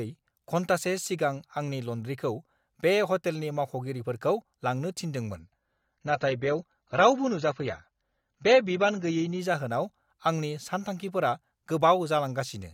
घन्टासे सिगां आंनि ल'न्ड्रीखौ बे ह'टेलनि मावख'गिरिफोरखौ लांनो थिन्दोंमोन, नाथाय बेव रावबो नुजाफैया। बे बिबान गैयैनि जाहोनाव आंनि सानथांखिफोरा गोबाव जालांगासिनो!